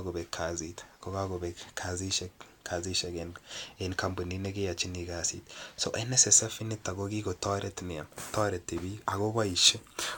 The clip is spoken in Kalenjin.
kakobek kasisyek en kampunit ne keyochini kasit NSSF initon ko ki kotoret bik chechang Nia ago boisie